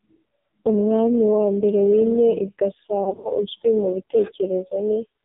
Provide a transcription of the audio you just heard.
umwami wa mbere wimye i gasabo uzwi mu bitekerezo ni